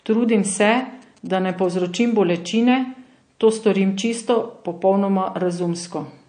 Trudim se, da ne povzročim bolečine, to storim čisto, popolnoma razumsko.